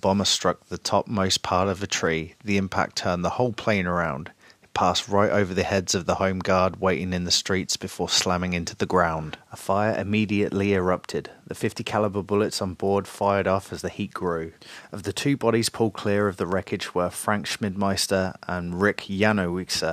bomber struck the topmost part of a tree. The impact turned the whole plane around passed right over the heads of the home guard waiting in the streets before slamming into the ground. A fire immediately erupted. The 50 caliber bullets on board fired off as the heat grew. Of the two bodies pulled clear of the wreckage were Frank Schmidmeister and Rick Janowitzer.